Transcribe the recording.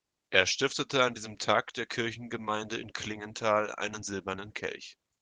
Er stiftete an diesem Tag der Kirchgemeinde in Klingenthal einen silbernen Kelch.